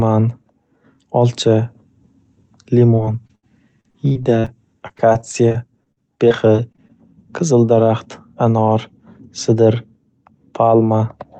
eman, olcha, limon, iyda, akatsiya, bexi, qizil daraxt, anor, sidir, palma,